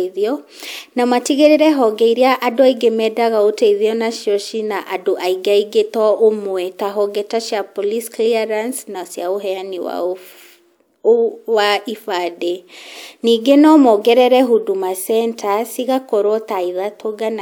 ũteithio, na matigĩrĩre honge iria andũ aingĩ mendaga gũteithio nacio ciĩna andũ aingaingĩ to ũmwe, ta honge ta cia police clearance na cia ũheani wa ibandĩ. Ningĩ nomongerere Huduma Centres cigakorwo ta ithatũ kana